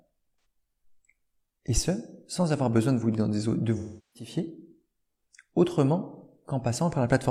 Et ce, sans avoir besoin de vous, de identifier, autrement qu'en passant par la plateforme